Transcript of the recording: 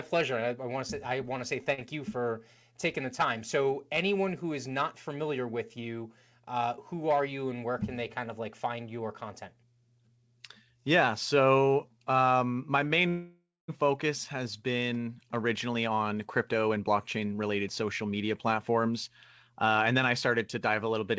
pleasure. I, I want to say I want to say thank you for taking the time. So, anyone who is not familiar with you, uh, who are you, and where can they kind of like find your content? Yeah, so um, my main focus has been originally on crypto and blockchain related social media platforms. Uh, and then I started to dive a little bit